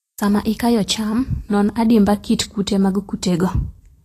Sama ikayo cham, non adimba kit kute mag kutego.